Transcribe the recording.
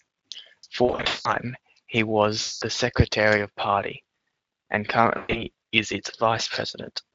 For a time he was the secretary of party, and currently is its vice-president.